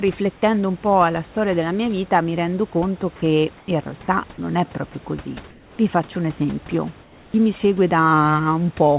riflettendo un po' alla storia della mia vita mi rendo conto che in realtà non è proprio così. Vi faccio un esempio. Chi mi segue da un po',